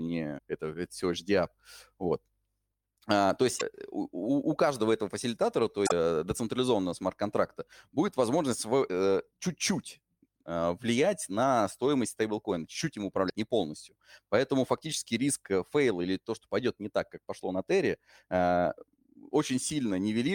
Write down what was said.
не это, это всего лишь Вот. А, то есть у, у каждого этого фасилитатора, то э, децентрализованного смарт-контракта, будет возможность э, чуть-чуть влиять на стоимость стейблкоина, чуть-чуть им управлять, не полностью. Поэтому фактически риск фейла или то, что пойдет не так, как пошло на Терре, очень сильно